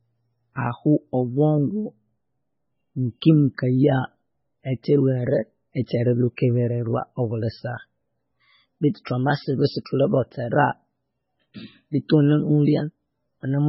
ahu obongo bukimukaya ekyilhwere ekyeribya wukibirirwa obulhi saha bethu thwamasiba isithulhi botsera bethu iwunimulya, wunimubya